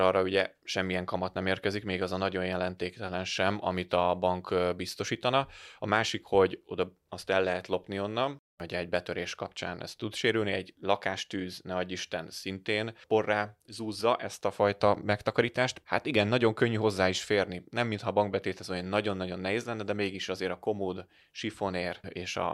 arra ugye semmilyen kamat nem érkezik, még az a nagyon jelentéktelen sem, amit a bank biztosítana. A másik, hogy oda azt el lehet lopni onnan, hogy egy betörés kapcsán ez tud sérülni, egy lakástűz, ne adj Isten, szintén porrá zúzza ezt a fajta megtakarítást. Hát igen, nagyon könnyű hozzá is férni. Nem mintha bankbetét ez olyan nagyon-nagyon nehéz lenne, de mégis azért a komód sifonér és a